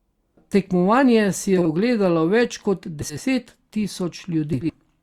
Tekmovanje si je ogledalo več kot deset tisoč ljudi.